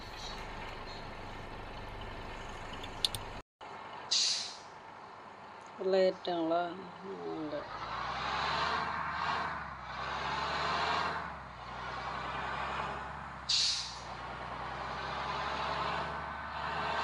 லேட்டாங்களா